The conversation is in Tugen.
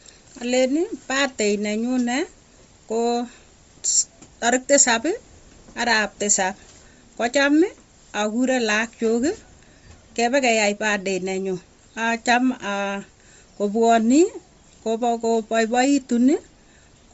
Alenii birthday nenyune koo tarik tisap arap tisap, kochamii akure laakchukii kepekeyai birthday nenyuu. Acham aah kopwanii kopa kopaipaitu